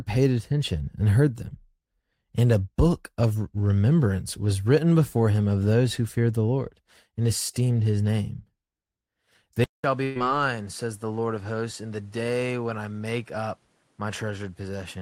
paid attention and heard them, and a book of remembrance was written before him of those who feared the Lord and esteemed his name. They shall be mine, says the Lord of hosts, in the day when I make up my treasured possession.